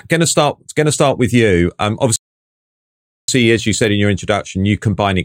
going to start going to start with you. Um, obviously, as you said in your introduction, you combine